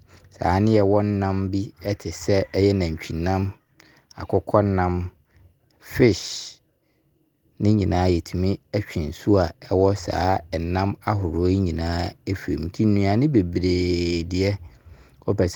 Saa ne yɛwɔ nnam bi te sɛ nantwinam, akokɔnam, fish ne nyinaa yɛtumi twe nsuo a ɛwɔ saa nnam ahoroɔ yi nyinaa mu firi mu. Nti nnuane bebree deɛ, wo pɛ